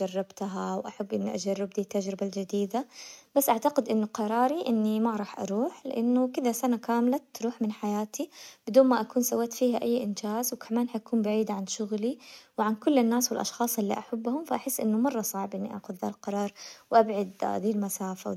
جربتها واحب اني اجرب دي التجربة الجديدة، بس اعتقد انه قراري اني ما راح اروح لانه كذا سنة كاملة تروح من حياتي بدون ما اكون سويت فيها اي انجاز، وكمان حكون بعيد عن شغلي، وعن كل الناس والاشخاص اللي احبهم، فاحس انه مرة صعب اني اخذ ذا القرار، وابعد ذي المسافة